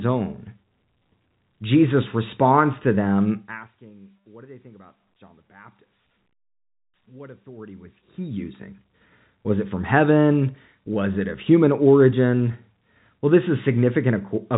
own. Jesus responds to them asking, What do they think about John the Baptist? What authority was he using? Was it from heaven? Was it of human origin? Well, this is significant,